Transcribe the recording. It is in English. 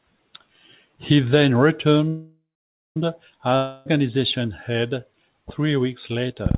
He then returned as organization head three weeks later.